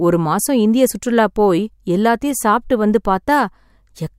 ஒரு மாசம் இந்திய சுற்றுலா போய் எல்லாத்தையும் சாப்பிட்டு வந்து பாத்தா